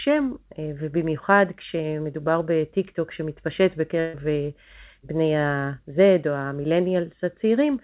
שם, ובמיוחד כשמדובר בטיק טוק שמתפשט בקרב בני ה-Z או המילניאלס הצעירים,